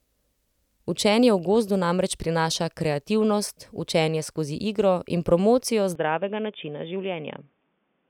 Učenje v gozdu namreč prinaša kreativnost, učenje skozi igro in promocijo zdravega načina življenja.